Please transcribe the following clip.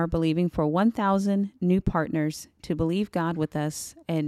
are believing for 1,000 new partners to believe God with us and